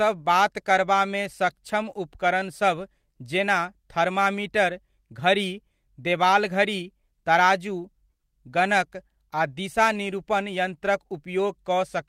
बात करबामे सक्षम उपकरणसभ जेना थर्मामीटर, घड़ी, देवाल घड़ी, तराजू, गणक, आ दिशा निरूपण यन्त्रक उपयोग कऽ